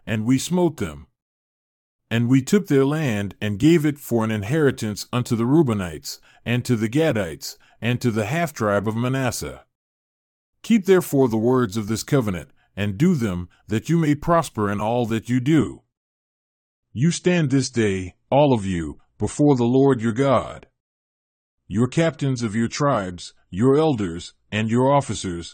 and we smote them, and we took their land and gave it for an inheritance unto the Reubenites, and to the Gadites, and to the half tribe of Manasseh. Keep therefore the words of this covenant, and do them, that you may prosper in all that you do. You stand this day, all of you, before the Lord your God. Your captains of your tribes, your elders, and your officers,